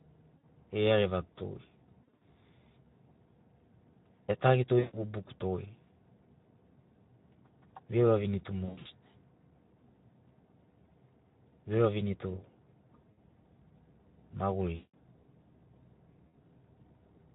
e iarevaguto goi. etagito goi egubuguto goi viurani tu mogesina viuravini tu maguri